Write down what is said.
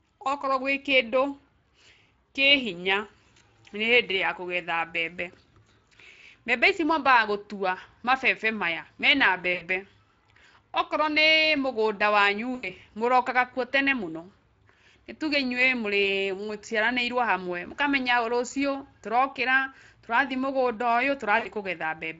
Okorwo gwĩ kĩndũ, kĩ hinya nĩ hĩndĩ ya kũgetha mbembe. Mbembe ici mwabaga gũtwa mabebe maya mena mbembe, okorwo nĩ mũgũnda wanyu mũrokaga kuo tene mũno. Nĩ tuge inyuĩ mũciaranĩrwo hamwe, mũkamenya rũcio tũrokĩra , tũrathiĩ mũgũnda ũyũ, tũrathiĩ kũgetha mbembe.